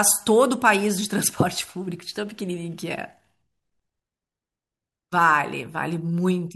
faz todo o país de transporte público, de tão pequenininho que é. Vale, vale muito